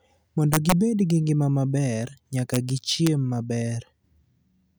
Mondo gibed gi ngima maber, nyaka gichiem maber.